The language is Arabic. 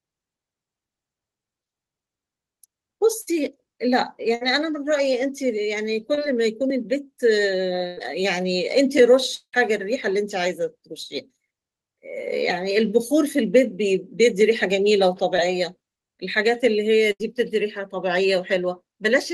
بصي لا يعني انا من رايي انت يعني كل ما يكون البيت آه، يعني انت رشي الحاجه الريحه اللي انت عايزه ترشيها آه، يعني البخور في البيت بي- بيدي ريحه جميله وطبيعيه الحاجات اللي هي دي بتدي ريحه طبيعيه وحلوه بلاش